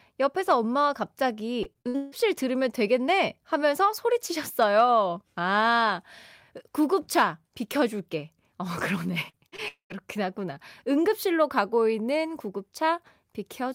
옆에서 엄마가 갑자기 응급실 들으면 되겠네 하면서 소리치셨어요. 아, 구급차 비켜줄게. 어, 그러네. 그렇긴 하구나. 응급실로 가고 있는 구급차